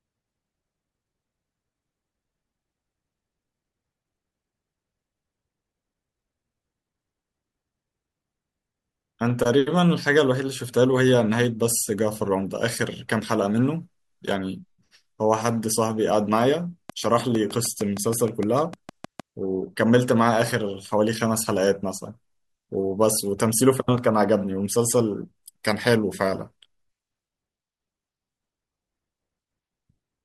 انا تقريبا الحاجة الوحيدة اللي شفتها له هي نهاية بس جعفر العمدة اخر كام حلقة منه يعني هو حد صاحبي قعد معايا شرح لي قصة المسلسل كلها وكملت معاه آخر حوالي خمس حلقات مثلا وبس وتمثيله فعلا كان عجبني والمسلسل كان حلو فعلا